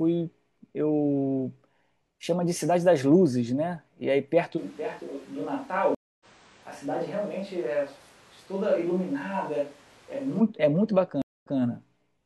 fui, eu chama de Cidade das Luzes, né? E aí perto, perto do Natal A cidade realmente é toda iluminada, é muito, é muito bacana.